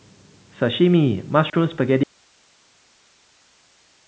Sashimi Mushroom Spaghetti